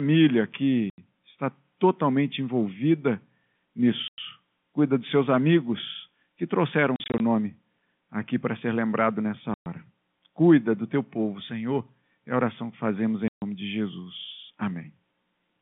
família que está totalmente envolvida nisso. Cuida dos seus amigos que trouxeram seu nome aqui para ser lembrado nessa hora. Cuida do teu povo, Senhor. É a oração que fazemos em nome de Jesus. Amém.